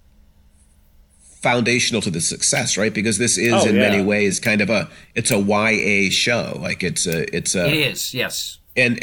foundational to the success, right? Because this is oh, in yeah. many ways kind of a it's a YA show. Like it's a it's a It is, yes. And